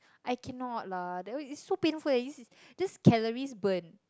I cannot lah that one is so painful eh is just calories burnt